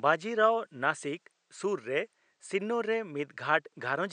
ᱵᱟᱡᱤ ᱨᱟᱣ ᱱᱟᱥᱤᱠ ᱥᱳᱨᱨᱮ ᱥᱤᱱᱱᱚ ᱨᱮ ᱢᱤᱫ ᱵᱷᱟᱴ ᱜᱷᱟᱨᱧᱡ